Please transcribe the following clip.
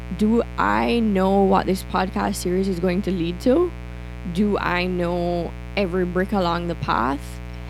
Do I know what this podcast series is going to lead to? Do I know every brick along the path?